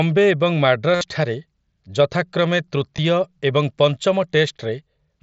ବମ୍ବେ ଏବଂ ମାଡ୍ରାସଠାରେ ଯଥାକ୍ରମେ ତୃତୀୟ ଏବଂ ପଞ୍ଚମ ଟେଷ୍ଟରେ